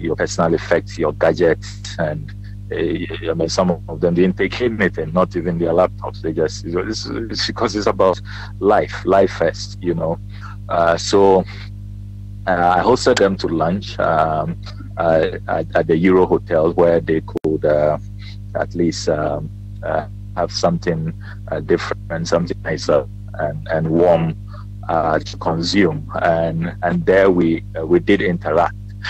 your personal effects, your gadgets, and uh, I mean some of them didn't take anything, not even their laptops. They just it's, it's because it's about life, life first, you know. Uh, so uh, I hosted them to lunch. Um, uh, at, at, the Euro hotels where they could uh, at least um, uh, have something different, something nicer and, and warm to consume. And, and there we, we did interact.